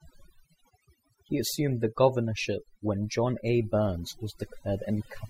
He assumed the governorship when John A. Burns was declared